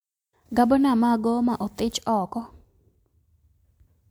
Gabna ma Goma othich oko